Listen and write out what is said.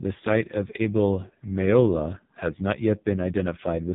The site of Abel-meholah has not yet been identified with